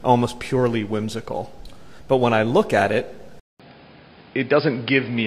almost purely whimsical. But when I look at it, it doesn't give me